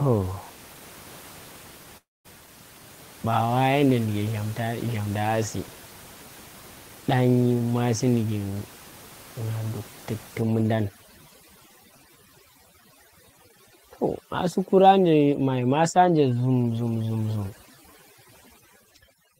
Toh!! ba wa yanda ndike zhamta zhamdang asi nda nyi masi ndike nga dug tughti mudang. To masi kuranje ai masi anje zhum zhum zhum